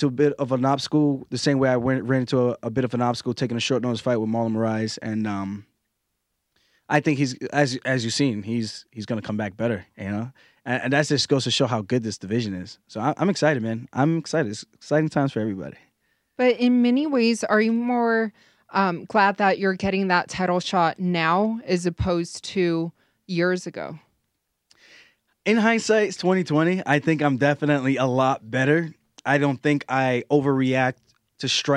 a bit of an obstacle the same way I went, ran into a, a bit of an obstacle taking a short notice fight with Marlon Moraes. And um, I think he's as as you've seen, he's he's gonna come back better. You know. And, and that just goes to show how good this division is. So I, I'm excited, man. I'm excited. It's exciting times for everybody. But in many ways, are you more um, glad that you're getting that title shot now as opposed to years ago? In hindsight, it's 2020. I think I'm definitely a lot better. I don't think I overreact to